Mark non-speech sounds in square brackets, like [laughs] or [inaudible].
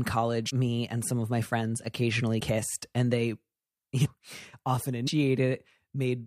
college, me and some of my friends occasionally kissed, and they, [laughs] you often initiated it made